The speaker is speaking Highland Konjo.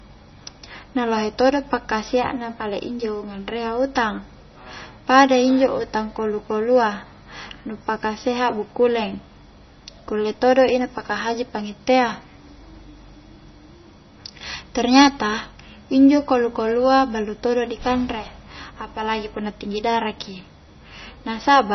na lohe todo pakkasia na pale injo nganrea utang appada injo utang kolu-kolu a nu paka seha' bukkuleng kulle todo i na paka haji pangittea ternyata injo kolu-kolua ballo todo rikanre apalagi punna tinggi dara ki, na saba'